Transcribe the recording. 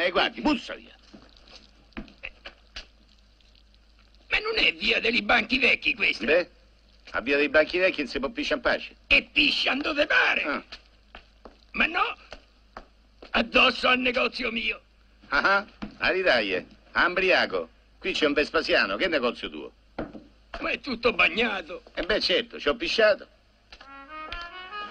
e guardi, bussa via. Ma non è via dei banchi vecchi questa? Beh, a via dei banchi vecchi non si può pisciare in pace. E pisciano dove pare. Ah. Ma no, addosso al negozio mio. Ah ah, a ridaglie, ambriaco. Qui c'è un Vespasiano, che negozio tuo? Ma è tutto bagnato. E eh beh certo, ci ho pisciato.